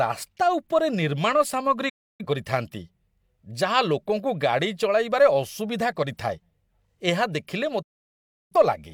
ରାସ୍ତା ଉପରେ ନିର୍ମାଣ ସାମଗ୍ରୀ କରିଥାନ୍ତି, ଯାହା ଲୋକଙ୍କୁ ଗାଡ଼ି ଚଳାଇବାରେ ଅସୁବିଧା କରିଥାଏ ଏହା ଦେଖିଲେ ମୋତେ ଲାଗେ।